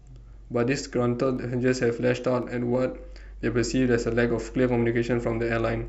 but disgruntled passengers have lashed out at what they perceived as A lack of clear communication from the airline